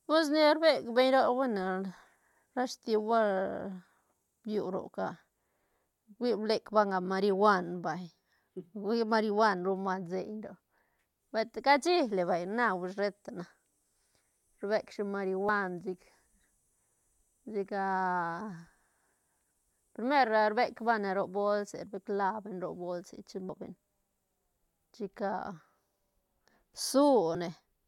Pues ni rbec beñ roc bueno ra stihua biu roc ah hui blec banga marihuan vay hui marihuan ruñ banga seiñ roc pet cashi li vay na sheta na rbecshi marihuan chic- chic primer rbec banga ne ro bolse te clab ro bolse chin ene chic sune